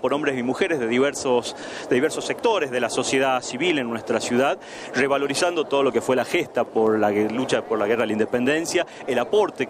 por hombres y mujeres de diversos, de diversos sectores de la sociedad civil en nuestra ciudad revalorizando todo lo que fue la gesta por la lucha por la guerra de la independencia el aporte